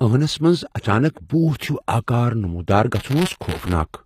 ٲنس منز اچانك بھوٗت ہِیوٗ آكار نموُدار گژھٗن اوس خوفناک ۔